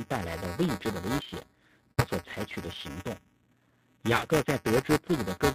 带来的未知的威胁，所采取的行动。雅各在得知自己的哥